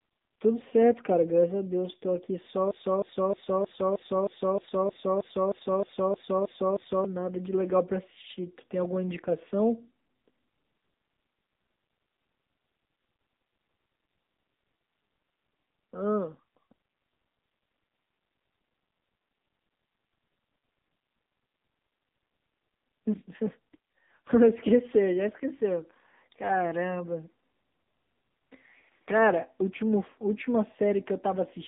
Tudo certo, cara, graças a Deus. Tô aqui só. nada de legal pra assistir. Tu tem alguma indicação? Ah, esqueceu, já esqueceu. Caramba. Cara, último, última série que eu tava